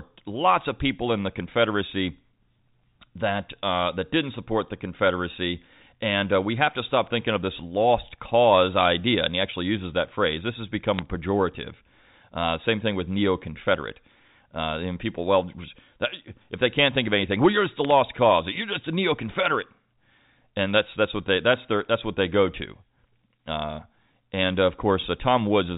lots of people in the Confederacy that, uh, that didn't support the Confederacy. And uh, we have to stop thinking of this lost cause idea. And he actually uses that phrase. This has become a pejorative. Uh, same thing with neo Confederate. Uh, and people, well, if they can't think of anything, well, you're just a lost cause. You're just a neo Confederate, and that's that's what they that's their that's what they go to. Uh, and of course, uh, Tom Woods has